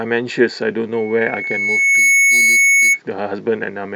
I'm anxious I don't know where I can move to who lives with her husband and unmarried